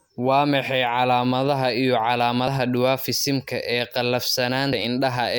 Waa maxay calaamadaha iyo calaamadaha Dwarfism-ka ee qallafsanaanta indhaha